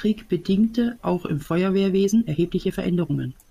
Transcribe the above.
bedingte auch im Feuerwehrwesen erhebliche Veränderungen.